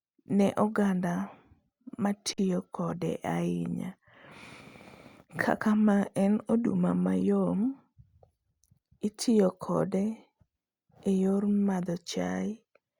ne oganda matiyo kode ahinya. Kaka ma en oduma mayom ,itiyo kode e yor madho chaye,